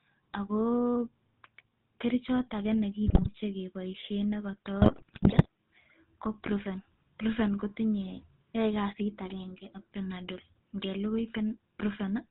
akoo kerichot age nekimuche keboishen nekoto nii ko prufen. Prufen kotinyee yoe kasit agenge ak Panadol ikelukui Panad ikelukui prufen nii